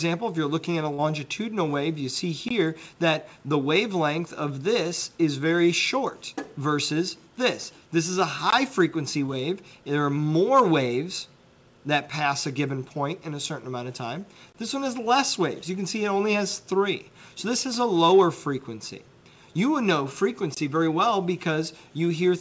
example, if you're looking at a longitudinal wave, you see here that the wavelength of this is very short versus this. This is a high frequency wave. There are more waves that pass a given point in a certain amount of time. This one has less waves. You can see it only has three. So this is a lower frequency. You would know frequency very well because you hear